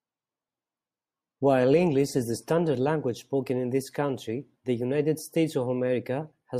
While English is the standard language spoken in his country, the United States of America has